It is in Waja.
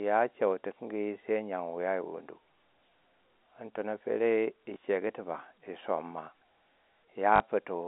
ya chei ti kingi, sai nyen wiyau wundu. don tono fere yi chegu tiba yi somma iya fitiu,